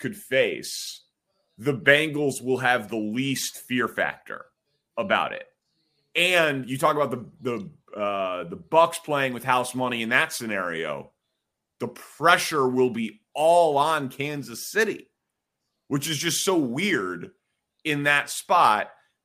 could face, the Bengals will have the least fear factor about it. And you talk about the the uh, the Bucks playing with house money in that scenario. The pressure will be all on Kansas City, which is just so weird in that spot.